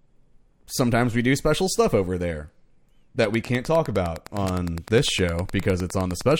sometimes we do special stuff over there that we can't talk about on this show because it's on the special